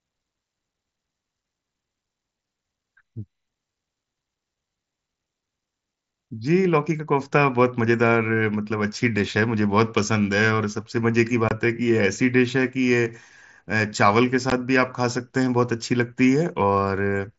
जी लौकी का कोफ्ता बहुत मज़ेदार मतलब अच्छी डिश है मुझे बहुत पसंद है और सबसे मज़े की बात है कि ये ऐसी डिश है कि ये अ, चावल के साथ भी आप खा सकते हैं बहुत अच्छी लगती है और